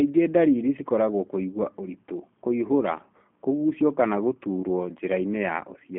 Kaingĩ dariri cikoragwo kũigua ũritũ, kũihũra, kũgucio kana gũturo njĩrainĩ ya ũciari.